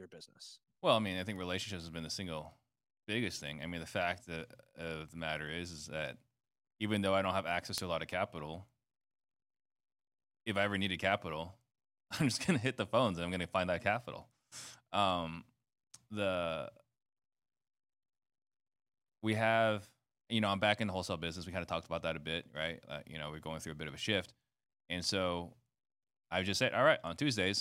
your business? Well, I mean, I think relationships has been the single biggest thing. I mean, the fact that, of the matter is, is that even though I don't have access to a lot of capital, if I ever needed capital, I'm just gonna hit the phones and I'm gonna find that capital. Um, the we have, you know, I'm back in the wholesale business. We kind of talked about that a bit, right? Uh, you know, we're going through a bit of a shift, and so I've just said, all right, on Tuesdays,